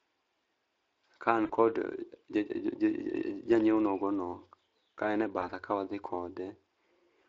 ka an kod janyieo nogono ka en e batha ka wadhi kode,